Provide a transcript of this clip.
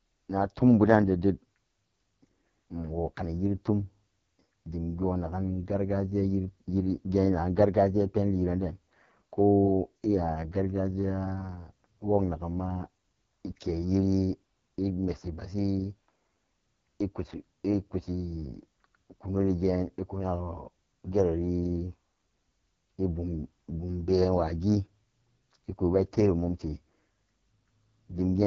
nanom bu dan de ded in wokani yiritom demagun na gun yiri genangan gargajiya penliran den koh iya gar gajiya wok nagan ma inke yiri imeshi bashi ikashi kunuri ge rani wagi ikuturo dem gen